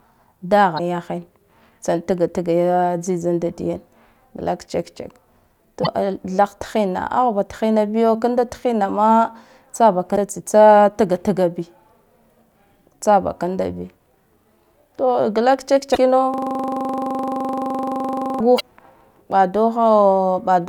dahan yahand tsa tga tga ya tsi tsanda glak check check, to thah thinna ahba thinna biyo kanda hinna ma tsaba kanda tsitsa tgatga bi tsabakanda bi to galak check checke guha